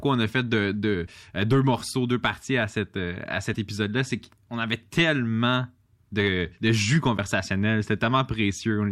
pourquoi on a fait de, euh, deux morceaux, deux parties à, cette, euh, à cet épisode-là, c'est qu'on avait tellement de, jus conversationnel. C'était tellement précieux. On